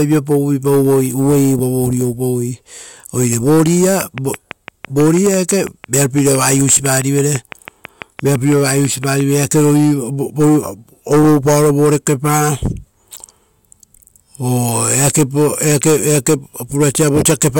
viapau avuipauei uvai ei uva vori oupauei. Oire vori a, vori a eke, vearo pievara va use parivere, vearo pievira va kovopie parive eakerovi ou ou paoro vore kepaa, o, eake purasa vosa